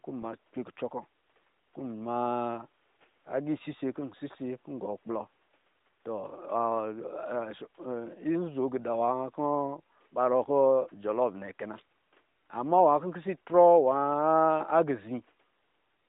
kɔ̄ nma cɛvɛ kalɔ kɔ̄ kɔ̄ ma sisɛ kɔ̄ ngɔ kplɔ tɔ nzo kida nwa kɔ̄ ba rɔ kɔ ɔɔlofu nna kɛ na ama nwa kɔ̄ pisɛ itrɔ nwa a kizi